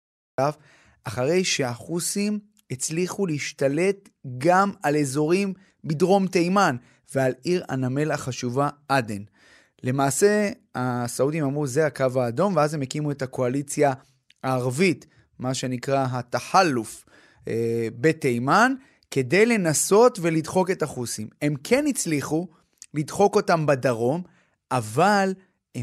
אסף, אחרי שהחוסים הצליחו להשתלט גם על אזורים בדרום תימן ועל עיר הנמל החשובה עדן. למעשה, הסעודים אמרו זה הקו האדום, ואז הם הקימו את הקואליציה הערבית, מה שנקרא התחלוף אה, בתימן, כדי לנסות ולדחוק את החוסים. הם כן הצליחו, לדחוק אותם בדרום, אבל